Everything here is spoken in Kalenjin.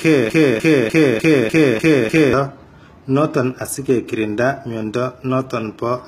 noton asige kirinda mnyondo noton bo